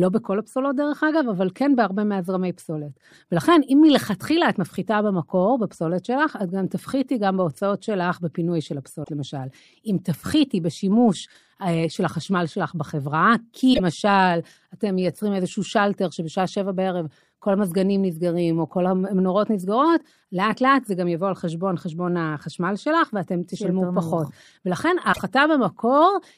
לא בכל הפסולות דרך אגב, אבל כן בהרבה מהזרמי פסולת. ולכן, אם מלכתחילה את מפחיתה במקור, בפסולת שלך, את גם תפחיתי גם בהוצאות שלך בפינוי של הפסולת, למשל. אם תפחיתי בשימוש אה, של החשמל שלך בחברה, כי למשל, אתם מייצרים איזשהו שלטר שבשעה שבע בערב כל המזגנים נסגרים, או כל המנורות נסגרות, לאט לאט זה גם יבוא על חשבון חשבון החשמל שלך, ואתם תשלמו פחות. נמוך. ולכן ההפחתה במקור